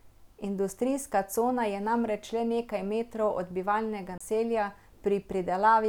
Industrijska cona je namreč le nekaj metrov od bivalnega naselja, pri predelavi